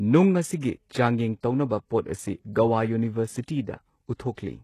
ꯅꯨꯡ ꯑꯁꯤꯒꯤ ꯆꯥꯡꯌꯦꯡ ꯇꯧꯅꯕ ꯄꯣꯠ ꯑꯁꯤ ꯒꯣꯋꯥ ꯌꯨꯅꯤꯚꯔꯁꯤꯇꯤꯗ ꯎꯠꯊꯣꯛꯂꯤ꯫